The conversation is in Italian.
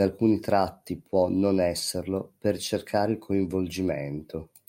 alcuni tratti può non esserlo per cercare il coinvolgimento.